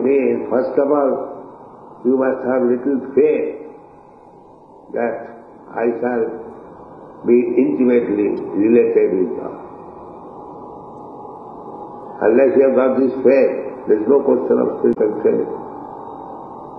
me, first of all, you must have little faith. that I shall be intimately related with God. Unless you have got this faith, there is no question of spiritual faith.